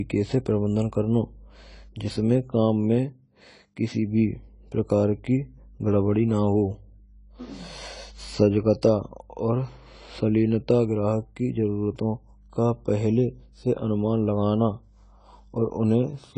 tarike se prbhandhan krno. Jisme kaam mai kisi bhi prakar ki gadbadi na ho. Sajkata aur saleenta grahak ki jarurato ka pehle se anuman lgana aur unhe